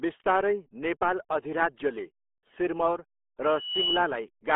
बिस्तारै नेपाल अधिराज्यले सिरमौर र सिमलालाई